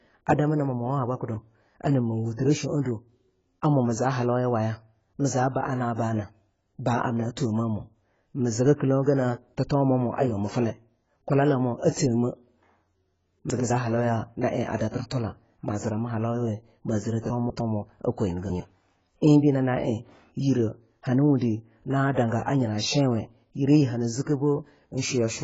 danama mwowa habaka nama wutire sheaw du amu mii ze halawaya mii za ba'a na bana ba amna thomamah mii zigi killaugane, thitomuwamu a yuwa mii filleh kulalamo a themeh mii ziga halauya na eing a datir tula ma zirana halauya ma zire thitomuwa kwanye ige eing be nyina na eing yire hani wundi na danga nyina shenwe yire yi hani zikki bu eing shuh yeshu